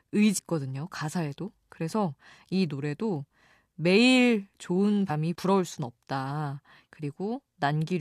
의지가 있거든요. 가사에도. 그래서 이 노래도 매일 좋은 바람이 불어올 순 없다. 그리고 난기류의